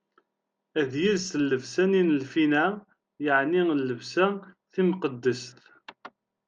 Ad yels llebsa-nni n lfina, yeɛni llebsa timqeddest.